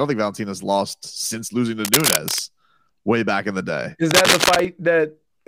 don't think Valentina's lost since losing to Nunes way back in the day. Is that like, the fight that